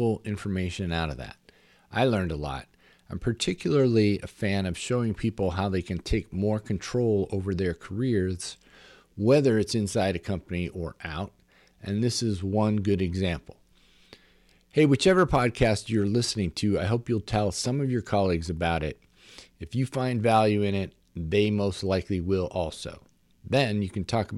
information out of that. I learned a lot. I'm particularly a fan of showing people how they can take more control over their careers, whether it's inside a company or out and this is one good example. Hey, whichever podcast you're listening to, I hope you'll tell some of your colleagues about it. If you find value in it, they most likely will also. Then you can talk